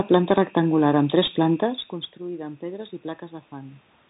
planta rectangular amb tres plantes construïda amb pedres i plaques de fang.